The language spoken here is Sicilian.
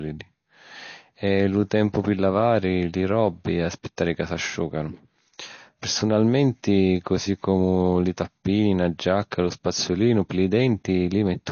e lu tempu pi lavari li robbi e aspittari ca s’asciùcanu. Pirsunalmenti, cosi comu li tappini, na giacca, e lu spazzulinu pi li denti, li mettu